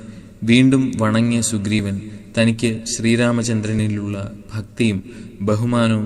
വീണ്ടും വണങ്ങിയ സുഗ്രീവൻ തനിക്ക് ശ്രീരാമചന്ദ്രനിലുള്ള ഭക്തിയും ബഹുമാനവും